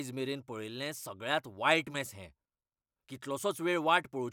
आयजमेरेन पळयल्लें सगळ्यांत वायट मॅस हें. कितलोसोच वेळ वाट पळोवची